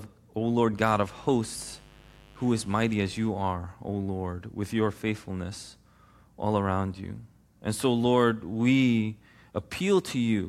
O Lord God of hosts, who is mighty as you are, O Lord, with your faithfulness all around you. And so, Lord, we appeal to you